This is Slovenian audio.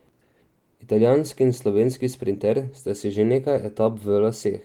Italijanski in slovenski sprinter sta si že nekaj etap v laseh.